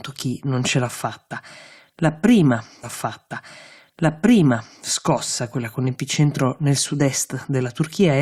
chi non ce l'ha fatta. La prima scossa, quella con epicentro nel sud-est della Turchia, è